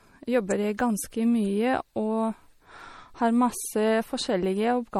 Jobber jeg ganske mye og har masse forskjellige